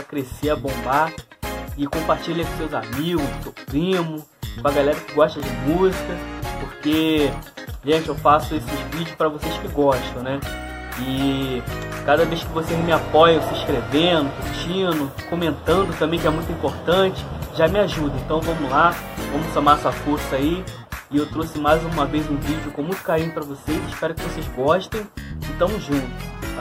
a crescer, a bombar. E compartilha com seus amigos, com seu primo, com a galera que gosta de música. Porque, gente, eu faço esses vídeos para vocês que gostam, né? E cada vez que vocês me apoiam se inscrevendo, curtindo, comentando também, que é muito importante, já me ajuda. Então vamos lá, vamos somar essa força aí. E eu trouxe mais uma vez um vídeo com muito carinho para vocês. Espero que vocês gostem. E tamo junto.